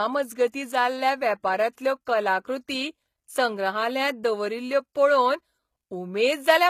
लोकांमजगतीं जाल्ल्या वेपारांतल्यो कलाकृती संग्रहालयांत दवरील्ल्यो पळोवन उमेद जाल्या